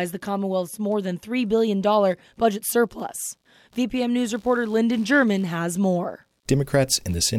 the Commonwealth's more than $3 billion budget surplus. VPM News reporter Lyndon German has more. Democrats in the